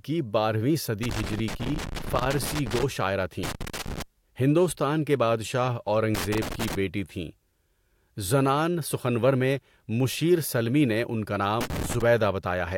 کی بارہویں صدی ہجری کی فارسی گو شاعرہ تھیں۔ ہندوستان کے بادشاہ اورنگزیب کی بیٹی تھیں۔ زنان سخنور میں مشیر سلمی نے ان کا نام زبیدہ بتایا ہے۔